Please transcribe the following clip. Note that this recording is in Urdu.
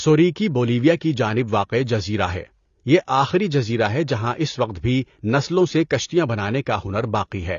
سوریکی بولیویا کی جانب واقع جزیرہ ہے۔ یہ آخری جزیرہ ہے جہاں اس وقت بھی نرسلوں سے کشتیاں بنانے کا ہنر باقی ہے۔